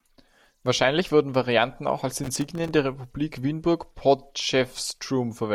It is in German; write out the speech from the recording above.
Wahrscheinlich wurden Varianten auch als Insignien der Republik Winburg-Potchefstroom